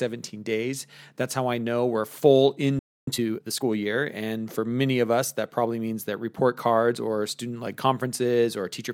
17 days. That's how I know we're full into the school year. And for many of us, that probably means that report cards or student led conferences or teacher